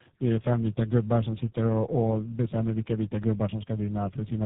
det är fem vita gubbar som sitter och, och, bestämmer vilka vita gubbar som ska vinna för sina